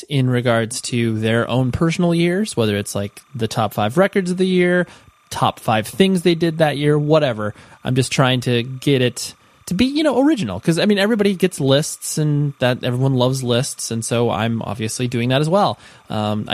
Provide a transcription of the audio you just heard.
in regards to their own personal years, whether it's like the top five records of the year, top five things they did that year, whatever. I'm just trying to get it to be you know original because i mean everybody gets lists and that everyone loves lists and so i'm obviously doing that as well um, i